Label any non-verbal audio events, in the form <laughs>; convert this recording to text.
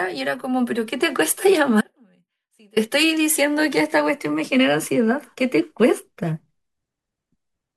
y era como, pero ¿qué te cuesta <laughs> llamarme? estoy diciendo que esta cuestión me genera ansiedad, ¿qué te cuesta?